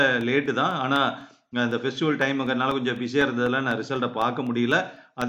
late தான் ஆனால் இந்த ஃபெஸ்டிவல் டைமுங்கிறதுனால கொஞ்சம் பிஸியாக இருந்ததெல்லாம் நான் ரிசல்ட்டை பார்க்க முடியல